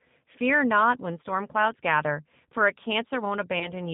Fear not when storm clouds gather, for a Cancer won't abandon you